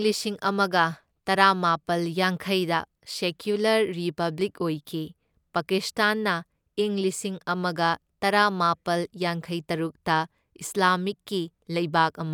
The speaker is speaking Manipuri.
ꯂꯤꯁꯤꯡ ꯑꯃꯒ ꯇꯔꯥꯃꯥꯄꯜ ꯌꯥꯡꯈꯩꯗ ꯁꯦꯀ꯭ꯌꯨꯂꯔ ꯔꯤꯄꯕ꯭ꯂꯤꯛ ꯑꯣꯏꯈꯤ, ꯄꯥꯀꯤꯁꯇꯥꯟꯅ ꯏꯪ ꯂꯤꯁꯤꯡ ꯑꯃꯒ ꯇꯔꯥꯃꯥꯄꯜ ꯌꯥꯡꯈꯩꯇꯔꯨꯛꯇ ꯏꯁꯂꯥꯃꯤꯛꯒꯤ ꯂꯩꯕꯥꯛ ꯑꯃ